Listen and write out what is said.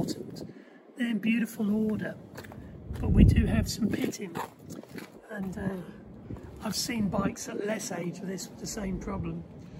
bottoms, they're in beautiful order, but we do have some pitting. And uh, I've seen bikes at less age with this with the same problem.